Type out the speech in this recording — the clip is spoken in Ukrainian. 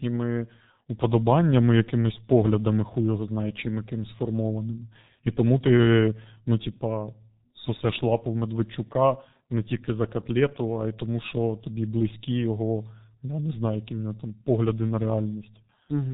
уподобаннями, якимись поглядами, хуй його знає, чим яким сформованим. І тому ти, ну, типа, сосеш лапу в Медведчука не тільки за котлету, а й тому, що тобі близькі його, я не знаю, які в нього там погляди на реальність. Угу.